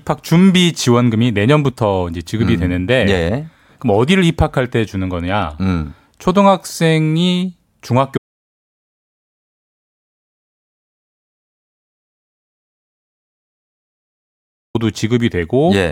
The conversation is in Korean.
입학 준비 지원금이 내년부터 이제 지급이 음. 되는데 예. 그럼 어디를 입학할 때 주는 거냐? 음. 초등학생이 중학교 모두 지급이 되고 예.